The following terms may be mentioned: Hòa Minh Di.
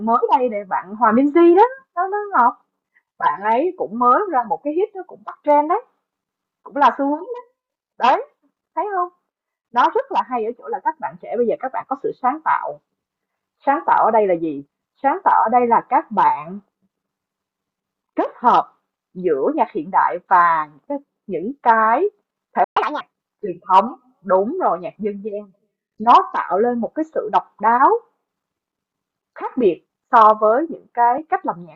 mới đây nè bạn Hòa Minh Di đó nó nó ngọc bạn ấy cũng mới ra một cái hit nó cũng bắt trend đấy cũng là xu hướng đấy. đấy thấy không nó rất là hay ở chỗ là các bạn trẻ bây giờ các bạn có sự sáng tạo sáng tạo ở đây là gì sáng tạo ở đây là các bạn kết hợp giữa nhạc hiện đại và những cái thể loại nhạc truyền thống đúng rồi nhạc dân gian nó tạo lên một cái sự độc đáo khác biệt so với những cái cách làm nhạc